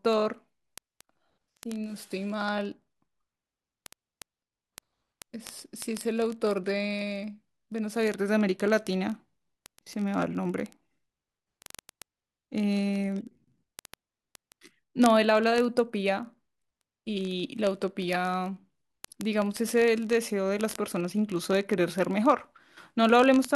autor, si no estoy mal, es, si es el autor de Venos Abiertos de América Latina, se me va el nombre. Eh, no, él habla de utopía y la utopía, digamos, es el deseo de las personas incluso de querer ser mejor. No lo hablemos